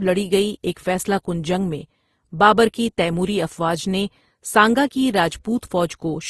لڑی گئی ایک فیصلہ کن جنگ میں، بابر کی تیموری افواج نے سانگا کی راجپوت فوج کو